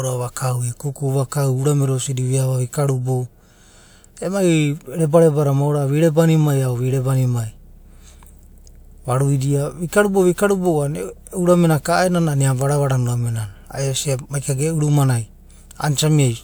vakau o kuku vakau, urame da osidi viava vikarubou. Emai rebareba da maora virebanimai ao veribanimai. Varuidia, vikarubou a'ana e'u uramena ka a'aenanai a'ana iana Varvara na urame nana ai esia mai kaga e'u rumanai a'aenanai isa mia